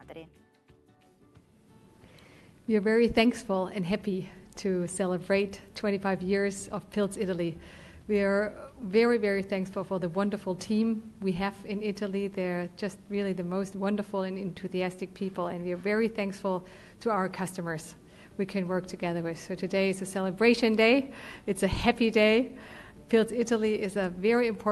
madre. We are very thankful and happy to celebrate 25 years of Pilz Italy. We are very, very thankful for the wonderful team we have in Italy. They're just really the most wonderful and enthusiastic people, and we are very thankful to our customers we can work together with. So today is a celebration day, it's a happy day. Pilz Italy is a very important